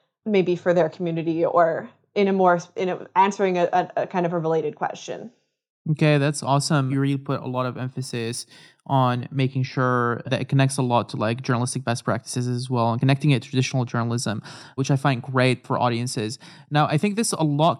maybe for their community or in a more in a, answering a, a, a kind of a related question. Okay, that's awesome. You really put a lot of emphasis on making sure that it connects a lot to like journalistic best practices as well and connecting it to traditional journalism, which I find great for audiences. Now, I think this a lot